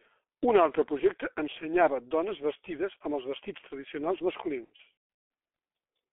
Un altre projecte ensenyava dones vestides amb els vestits tradicionals masculins.